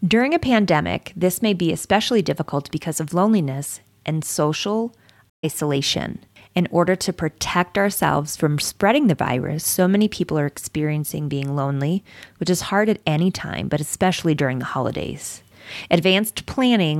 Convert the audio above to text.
During a pandemic, this may be especially difficult because of loneliness and social isolation in order to protect ourselves from spreading the virus, so many people are experiencing being lonely, which is hard at any time, but especially during the holidays. Advanced planning